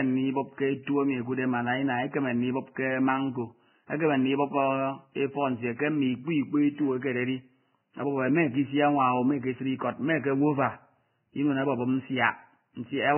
ndibup ke etu emi ekuddebmalina. ekeme ndibup ke mangoe. ekeme ndibup efok nsie ke mme ikpo ikpo etu ekededi abup e me k'isi anwa owu. me ke esid ikod me ke wova. inuen ababup nsiad